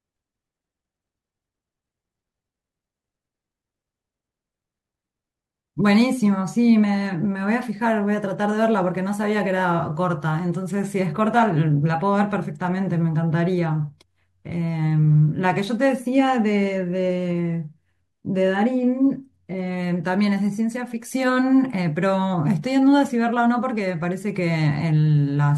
Buenísimo, sí, me, me voy a fijar, voy a tratar de verla porque no sabía que era corta. Entonces, si es corta, l- la puedo ver perfectamente, me encantaría. Em, la que yo te decía de, de, de Darín Eh, también es de ciencia ficción, eh, pero estoy en duda si verla o no porque me parece que el- la